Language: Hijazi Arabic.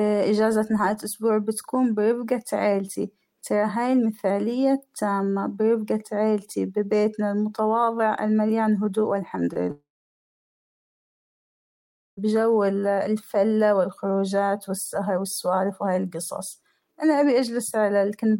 اا- إجازة نهاية الإسبوع بتكون برفقة عيلتى ، ترى هى المثالية التامة ، برفقة عيلتى ببيتنا المتواضع المليان هدوء والحمد لله بجو الفلة والخروجات والسهر و السوالف وهاى القصص، أنا أبى أجلس على الكنباية